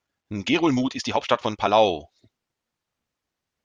Ngerulmud ist die Hauptstadt von Palau.